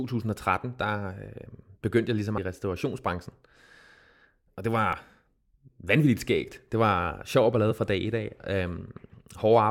2013, der øh, begyndte jeg ligesom i restaurationsbranchen. Og det var vanvittigt skægt. Det var at lave fra dag i dag. Øhm, hårde